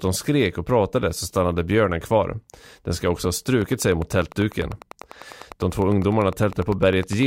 de skrek och pratade så stannade björnen kvar. Den ska också ha strukit sig mot tältduken. De två ungdomarna tältade på berget